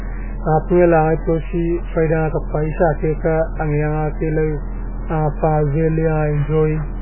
agapuge lagai tosisi fried agakapa isa akeka ageaga ke lai agapa agaufele aga enjoy